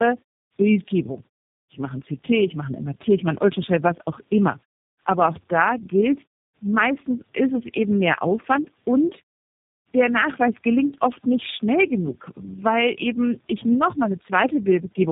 Bildgebung. Ich mache ein CT, ich mache ein MRT, ich mache ein Ultraschall, was auch immer. Aber auch da gilt, meistens ist es eben mehr Aufwand und der Nachweis gelingt oft nicht schnell genug, weil eben ich nochmal eine zweite Begebung